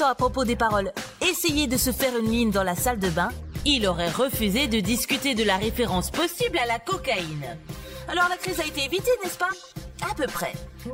à propos des paroles Essayez de se faire une ligne dans la salle de bain, il aurait refusé de discuter de la référence possible à la cocaïne. Alors la crise a été évitée, n'est-ce pas À peu près.